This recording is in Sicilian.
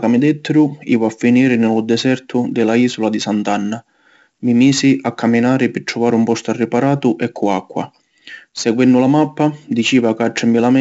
ca mi dettiru, jivu a finiri ni lu desertu di la isula di Sant’Anna. Mi misi a caminari pi truvari un postu arriparatu e cu acqua. Seguennu la mappa, diciva ca a trimila